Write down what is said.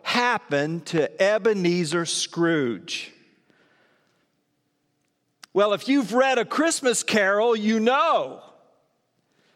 happened to Ebenezer Scrooge? Well, if you've read A Christmas Carol, you know.